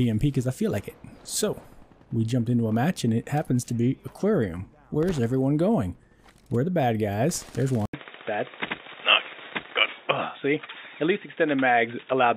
VMP because I feel like it. So, we jumped into a match, and it happens to be Aquarium. Where's everyone going? We're the bad guys. There's one. That's not good. Ugh, see? At least extended mags allowed